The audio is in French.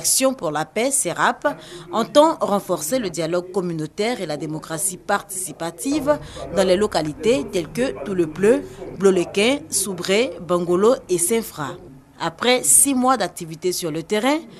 d'action pour la paix, CERAP, entend renforcer le dialogue communautaire et la démocratie participative dans les localités telles que Toulepleu, le Soubré, Bangolo et Saint-Fra. Après six mois d'activité sur le terrain,